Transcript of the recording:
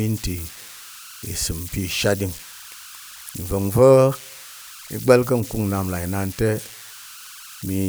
aminti isəm pa̱ ishaɗing. Nva̱ng va̱ i gba̱l ka̱ nkung nnap nlà inan te mi